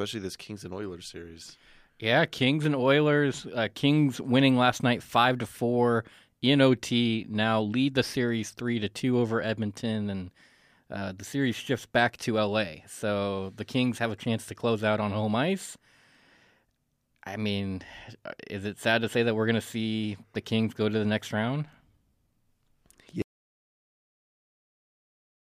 especially this Kings and Oilers series. Yeah, Kings and Oilers. Uh, Kings winning last night five to four in OT. Now lead the series three to two over Edmonton, and uh, the series shifts back to LA. So the Kings have a chance to close out on home ice. I mean, is it sad to say that we're going to see the Kings go to the next round?